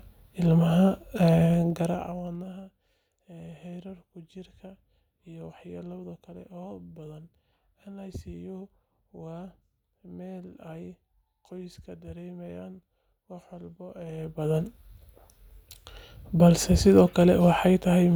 ilmaha, garaaca wadnaha, heerkulka jirka, iyo waxyaabo kale oo badan. NICU waa meel ay qoysku dareemaan walbahaar badan, balse sidoo kale waxay tahay